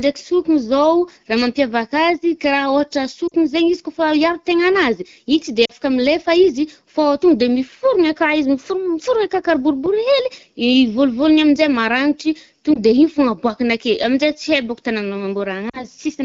ndraiky sokiny zaoo, raha mampiavaka azy karaha ôhatra sokiny zaigny izy kôfa hiaro tegna anazy, i tsy de afaka milefa izy, fô to nde miforigny akà izy – miforigny-miforgny ka-kara boribory hely. I volovoliny aminje maranitry to nde i fôgna abôakany ake. Aminje tsy he bôko tagny agnambôrana azy, tsisy